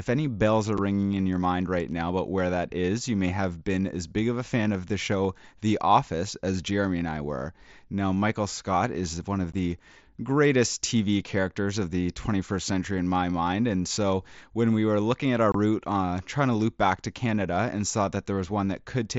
if any bells are ringing in your mind right now about where that is, you may have been as big of a fan of the show The Office as Jeremy and I were. Now, Michael Scott is one of the greatest TV characters of the 21st century in my mind. And so when we were looking at our route, uh, trying to loop back to Canada and saw that there was one that could